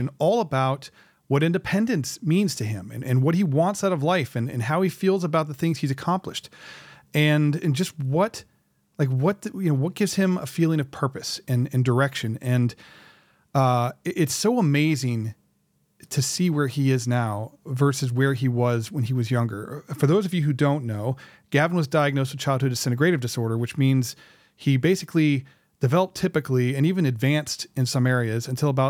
all about what independence means to him and, and what he wants out of life and, and how he feels about the things he's accomplished and and just what like what you know what gives him a feeling of purpose and, and direction and uh, it, it's so amazing to see where he is now versus where he was when he was younger for those of you who don't know gavin was diagnosed with childhood disintegrative disorder which means he basically developed typically and even advanced in some areas until about